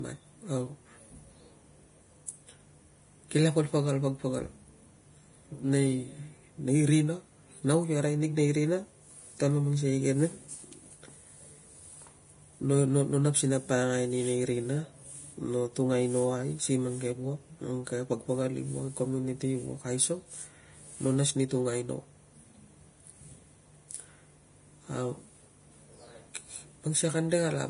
mat au, kila pagpagal, pagpagal nei nei rina. Nau ki arai nig nei rina ta no mang sikei a igenen, no no nap si na pakangai ni nei rina, no tung ainoai si mang ke wuak, mang ke pagpagal i wuak community o aisog, no nas ni tung aino. Au mang sikei a kande kala